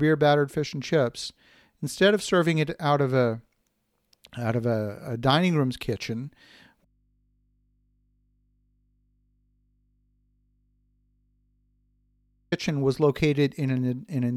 beer battered fish and chips Instead of serving it out of a out of a, a dining room's kitchen where kitchen was located in an, an